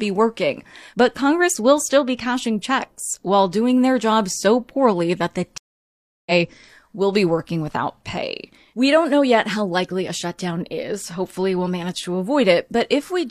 be working. But Congress will still be cashing checks while doing their job so poorly that the will be working without pay. We don't know yet how likely a shutdown is. Hopefully, we'll manage to avoid it. But if we